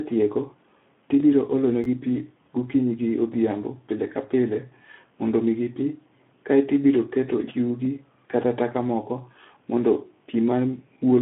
Kisetieko, tibiro olo negi pi gokinyi gi odhiambo pile ka pile mondo omigi pi, kaeto ibiro keto yugi kata taka moko, mondo pi mani e bwo